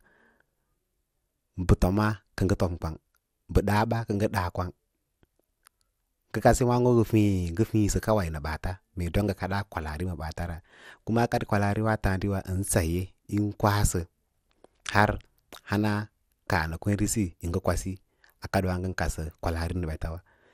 bə tomaa kə ngə tow kwang bə ɗama ba kəngə ɗa kwang ngase waãgo ngə fiĩsə ma ɓaata mee don ngə kada kwalaari ma ɓaata ra kuma kada kwalaari wa a tǎǎɗiwa ndə saye yín kwasə har hana kaa ma kweẽnesí kíyin kwasi a kaɗ waãgo ngən kadsə kwalaari ma ɓatəus.